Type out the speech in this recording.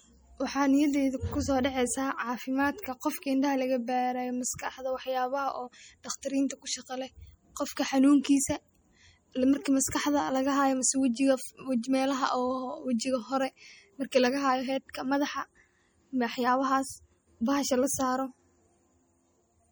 Waxa niyadeyda kuso dhaceysa caafimaadka qofka indhaha laga barayo maskaxda wax yabaha oo dhaqtarinka kushaqa leh qofka xanuunkiisa illen marla maskaxda laga haayo miise wejiga melaha oo wejiga hore marka laga haayo hedka madaxa wax yabahaas bahasha lasaaro